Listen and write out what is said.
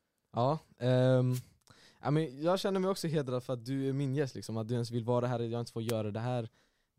Ja, um, Ja, men jag känner mig också hedrad för att du är min gäst, liksom. att du ens vill vara här och jag inte får göra det här.